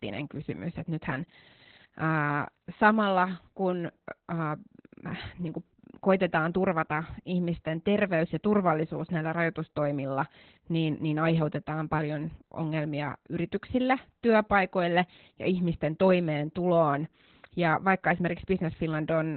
kysymys, että nythän äh, samalla kun äh, niin kuin koitetaan turvata ihmisten terveys ja turvallisuus näillä rajoitustoimilla, niin, niin aiheutetaan paljon ongelmia yrityksille, työpaikoille ja ihmisten toimeentuloon. Ja vaikka esimerkiksi Business Finland on